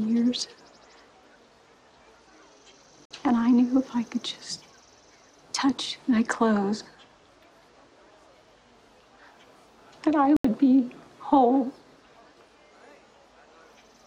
years. And I knew if I could just touch my clothes, that I would be whole.